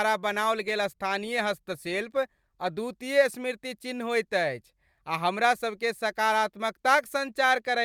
बनाओल गेल स्थानीय हस्तशिल्प अद्वितीय स्मृति चिन्ह होइत अछि आ हमरा सभमे सकारात्मकताक सञ्चार